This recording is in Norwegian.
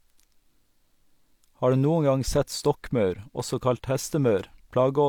Har du noen gang sett stokkmaur , også kalt hestemaur , plageånden